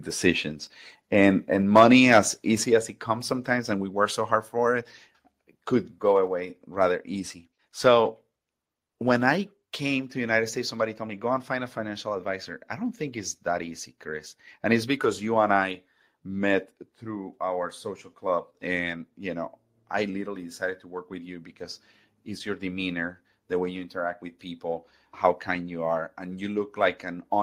decisions. And and money, as easy as it comes sometimes, and we work so hard for it, could go away rather easy. So when I came to United States, somebody told me, go and find a financial advisor. I don't think it's that easy, Chris. And it's because you and I met through our social club. And, you know, I literally decided to work with you because it's your demeanor, the way you interact with people, how kind you are. And you look like an